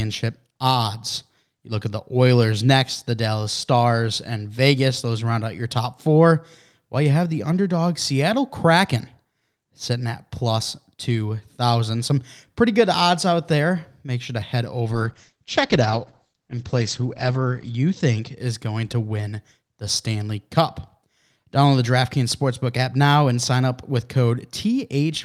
odds. You look at the Oilers next, the Dallas Stars, and Vegas. Those round out your top four. While you have the underdog Seattle Kraken sitting at plus 2,000. Some pretty good odds out there. Make sure to head over, check it out, and place whoever you think is going to win the Stanley Cup. Download the DraftKings Sportsbook app now and sign up with code